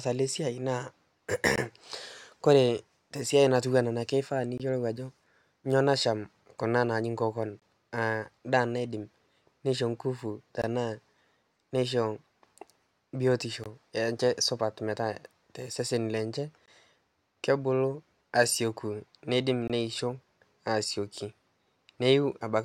ana siai naa kore te siai natiu ana keifaa niyolou ajo nyoo nacham kuna naaji nkokon, naa indaa naidim neisho nkufu tanaa neisho biotisho enche supat meta sesen lenche kebulu asioku, neidim neisho asioki neyiu abaki